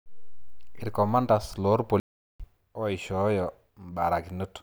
Ircomandas loorpolisi oishooyo imbarakinot